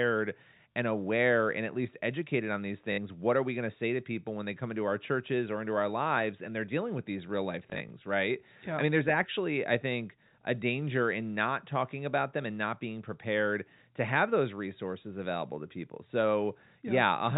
and aware and at least educated on these things, what are we going to say to people when they come into our churches or into our lives and they're dealing with these real life things, right? Yeah. I mean, there's actually, I think, a danger in not talking about them and not being prepared to have those resources available to people. So, yeah, yeah